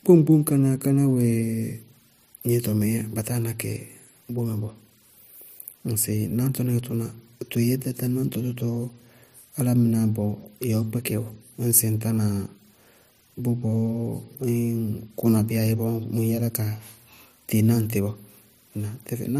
Gbóŋ-gbóŋ káná, káná wɛ gníñtɔmɛɛ yá, ba táa ná kɛ bómɛ bɔɔ, ñŋsɩ náŋtɔnɩŋɛ tʋná, tʋ yɛ ɖaɖa náñtɔnɩŋɛ tɔɔ álámɩnáá bɔyɛ ɔɔ kpɛkɩ ɔɔ, ñŋsɩ ŋ tána bɔɔ ññ kʋna bí abéé bɔɔ ññ yálá ka teŋná ŋtɩ ɔɔ, náŋ tɛfɛ